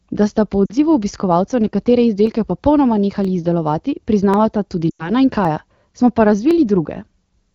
Da sta po odzivu obiskovalcev nekatere izdelke popolnoma nehali izdelovati, priznavata tudi Lana in Kaja: "Smo pa razvili druge.